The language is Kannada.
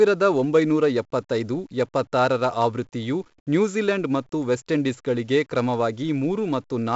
ಸಾವಿರದ ಒಂಬೈನೂರ ಎಪ್ಪತ್ತೈದು, ಎಪ್ಪತ್ತಾರರ ಆವೃತ್ತಿಯು ನ್ಯೂಜಿಲೆಂಡ್ ಮತ್ತು ವೆಸ್ಟ್ ಇಂಡೀಸ್ಗಳಿಗೆ ಕ್ರಮವಾಗಿ ಮೂರು ಮತ್ತು